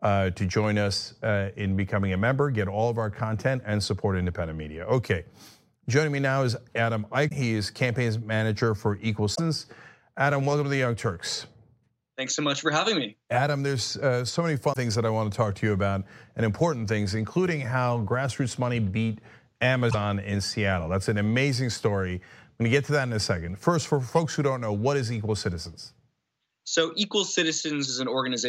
uh, to join us uh, in becoming a member, get all of our content, and support independent media. Okay. Joining me now is Adam Eichen. He is campaign manager for Equal Citizens. Adam, welcome to the Young Turks. Thanks so much for having me. Adam, there's so many fun things that I want to talk to you about and important things, including how grassroots money beat Amazon in Seattle. That's an amazing story. I'm gonna get to that in a second. First, for folks who don't know, what is Equal Citizens? So, Equal Citizens is an organization